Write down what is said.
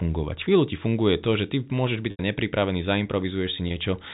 fungovať. Chvíľu ti funguje to, že ty môžeš byť aj nepripravený, zaimprovizuješ si niečo,